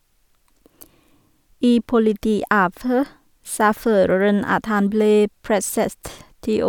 I politiavhør sa føreren at han ble presset til